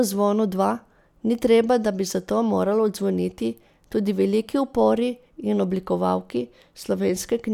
Zvonu dva, ni treba, da bi zato moralo odzvoniti tudi veliki opori in oblikovalki slovenske